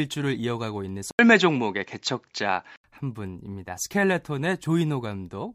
질주를 이어가고 있는 썰매 종목의 개척자 한 분입니다. 스켈레톤의 조인호 감독,